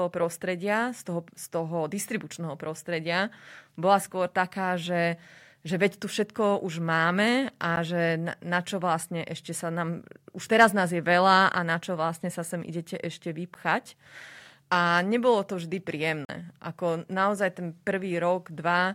toho prostredia, z toho, z toho distribučného prostredia, bola skôr taká, že uh, že veď tu všetko už máme a že na, na čo vlastne ešte sa nám, už teraz nás je veľa a na čo vlastne sa sem idete ešte vypchať. A nebolo to vždy príjemné. Ako naozaj ten prvý rok, dva